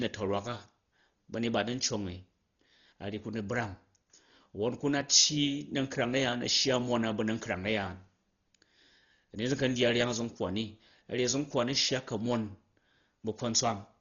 na̱ta̱rwaka ba̱nyet ba na̱ ncongi, ku na brang won ku̱ na̱ tyyi na̱mkrang na̱yaan a̱ shya mon na ba̱ na̱nkrang na̱yaar, da̱ni zu kan dyat ryang a̱zumkwa ni, a ryi a̱zankwa a̱ nu shya ka̱mon bu̱ kwontswam,